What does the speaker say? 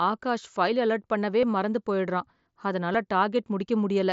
Akash file alert பண்ணவே மறந்து போயிடுறான். அதுனால டார்கெட் முடிக்க முடியல.